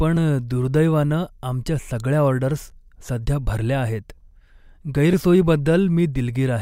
पण दुर्दैवानं आमच्या सगळ्या ऑर्डर्स सध्या भरल्या आहेत. गैरसोयीबद्दल मी दिलगीर